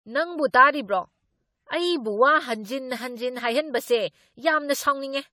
ꯅꯪꯕꯣ ꯇꯥꯔꯤꯕ꯭ꯔꯣ? ꯑꯩꯕꯨ ꯋꯥ ꯍꯟꯖꯤꯟ ꯍꯟꯖꯤꯟ ꯍꯥꯏꯍꯟꯕꯁꯦ ꯌꯥꯝꯟ ꯁꯥꯎꯅꯤꯡꯉꯦ꯫